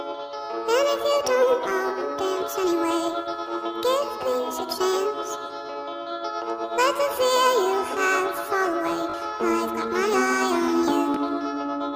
And if you don't, I'll dance anyway. Give things a chance. Let the